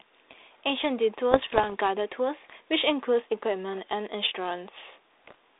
Asian Detours runs guided tours which includes equipment and insurance